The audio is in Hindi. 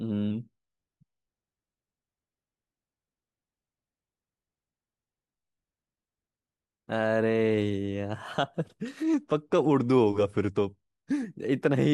हम्म अरे यार पक्का उर्दू होगा फिर तो इतना ही